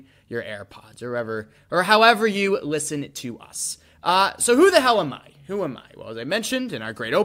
your AirPods or wherever, or however you listen to us. Uh, so who the hell am I? Who am I? Well, as I mentioned in our great